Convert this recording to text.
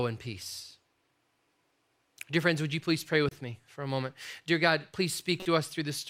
in peace. Dear friends, would you please pray with me for a moment? Dear God, please speak to us through the